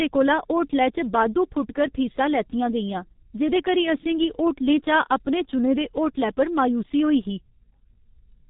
कोला होटलै च बाद्धू फुटकर फीसा लैतियां गेइयां, जेह्दे करी असें गी होटलें चा अपने चुने दे होटलै पर मायूसी होई ही।